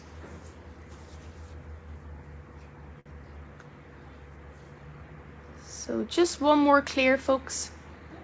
So just one more clear, folks.